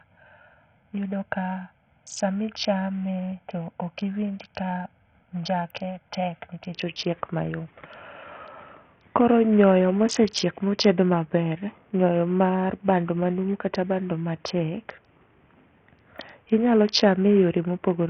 Iyudo ka samichame to okiwinj ka njake tek, nikech ochiek mayom. Koro nyoyo ma osechiek, ma oted maber, nyoyo mar bando manumu, kata bando matek, inyalo chame e yore mopogore